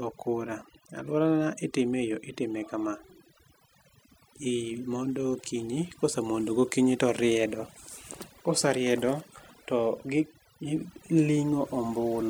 goyo kura aluora na itime kama, ji mondo okinyi ka osemondo gokinyi to riedo ka oseriedo to gi ling'o ombulu